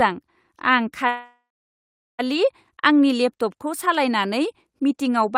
आं खालि आंनि लेपटपखौ सालायनानै, मिटिंआव